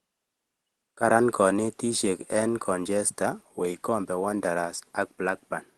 Kiran konetisie en Colchester ,Wycombe wanderers ak Blackburn.